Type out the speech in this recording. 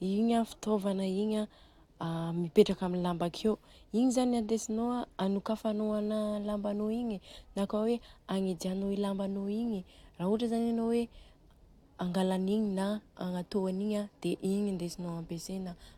igny a fitaovana igny a mipetraka amina lamba akeo. Igny zany andesina a anokafanô ana i lambanô igny, na kôa hoe agnidianô i lambanô igny. Raha ohatra zany anô hoe angala an'igny na agnatô an'igny, dia igny indesinô ampiasaina